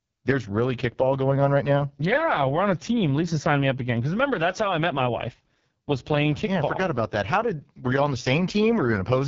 There's really kickball going on right now. Yeah, we're on a team. Lisa signed me up again because remember that's how I met my wife was playing kickball. Yeah, I forgot about that. How did were you on the same team? Were you in opposing